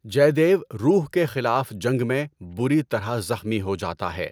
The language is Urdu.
جے دیو روح کے خلاف جنگ میں بری طرح زخمی ہو جاتا ہے۔